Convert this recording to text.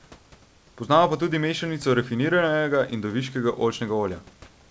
Poznamo pa tudi mešanico rafiniranega in deviškega oljčnega olja.